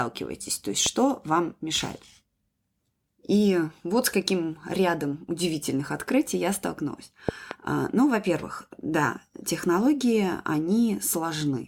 сталкиваетесь, то есть что вам мешает. И вот с каким рядом удивительных открытий я столкнулась. Ну, во-первых, да, технологии, они сложны.